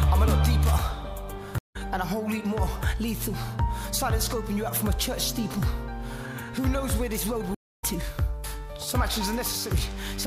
I'm a lot deeper and a whole leap more lethal. Silent scoping you out from a church steeple. Who knows where this road will to? Some actions are necessary, some